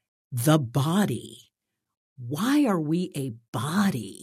the body. Why are we a body?